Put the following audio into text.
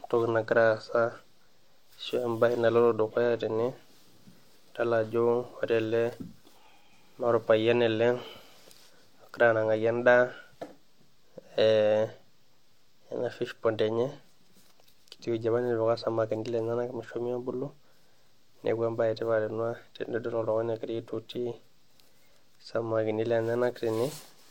entoki nagira aasa. ashu ebae naloito dukya tene, idol ajo ore ele naa orpayian ele ogira anang'aki edaa ena fish pond enye. enkiti wueji apa natipika isamakini lenyenak meshomo abulu. neeku ebae etipat ena tenidol oltungani egora aitoti isamakini lenyenak